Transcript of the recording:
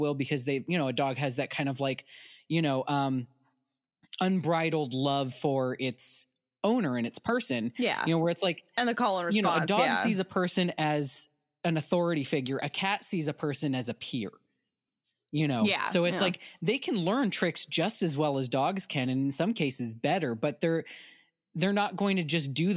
will because they you know a dog has that kind of like you know um, unbridled love for its owner and its person. Yeah, you know where it's like and the call and response. You know, a dog yeah. sees a person as an authority figure. A cat sees a person as a peer. You know, yeah. So it's yeah. like they can learn tricks just as well as dogs can, and in some cases better. But they're they're not going to just do